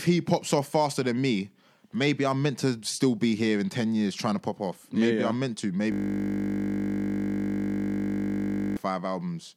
he pops off faster than me, maybe I'm meant to still be here in 10 years trying to pop off. Maybe yeah, yeah. I'm meant to. Maybe five albums